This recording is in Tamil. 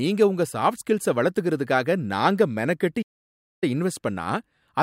நீங்க உங்க சாஃப்ட்ஸ்கில்ஸ வளத்துகிறதுக்காக நாங்க மெனக்கெட்டு இன்வெஸ்ட் பண்ணா,